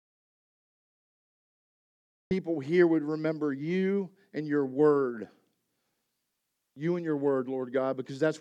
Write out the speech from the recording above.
people here would remember you and your word. You and your word, Lord God, because that's